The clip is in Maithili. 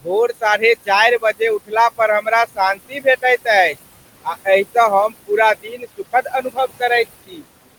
भोर साढ़े चारि बजे उठला पर हमरा शान्ति भेटैत अछि आ एहिसँ हम पूरा दिन सुखद अनुभव करैत छी।